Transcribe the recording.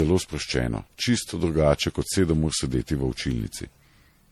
zelo sproščeno, čisto drugače kot sedem ur sedeti v učilnici.